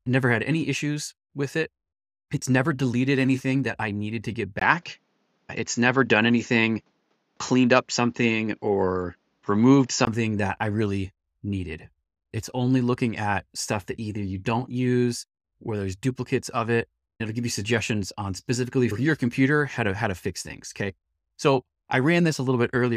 never had any issues with it. It's never deleted anything that I needed to get back. It's never done anything, cleaned up something or removed something that I really needed. It's only looking at stuff that either you don't use or there's duplicates of it. It'll give you suggestions on specifically for your computer how to how to fix things. Okay. So I ran this a little bit earlier